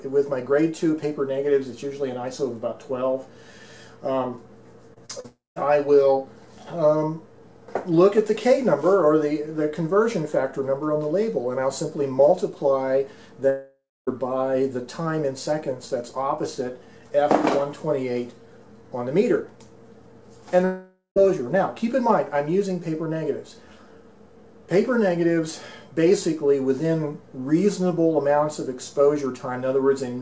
With my grade 2 paper negatives, it's usually an ISO of about 12. Um, I will um, look at the K number or the, the conversion factor number on the label and I'll simply multiply that by the time in seconds that's opposite F128 on the meter. And exposure. Now keep in mind I'm using paper negatives. Paper negatives basically within reasonable amounts of exposure time, in other words in